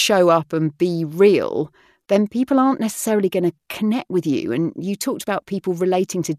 show up and be real then people aren't necessarily going to connect with you. And you talked about people relating to